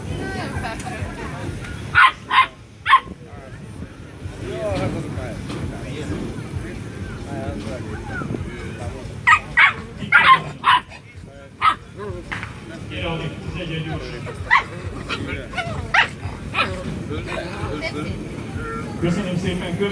Köszönöm szépen